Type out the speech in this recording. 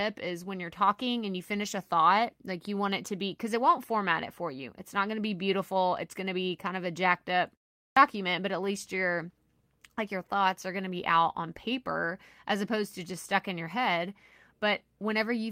is when you're talking and you finish a thought, like you want it to be, because it won't format it for you. It's not going to be beautiful. It's going to be kind of a jacked up document, but at least you're like your thoughts are going to be out on paper as opposed to just stuck in your head. But whenever you